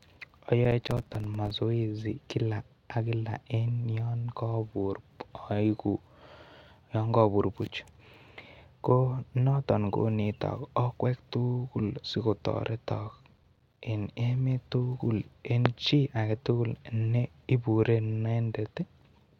ayoe choton masoesi kila ak kila en yon kobur kobur Buch noton konetok okwek tugul asikotoretok en emet tugul en chi agetugul NE ibure inendet